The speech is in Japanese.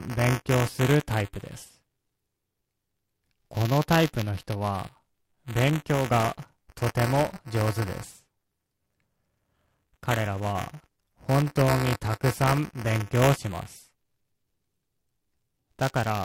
勉強するタイプです。このタイプの人は、勉強がとても上手です。彼らは、本当にたくさん勉強します。だから、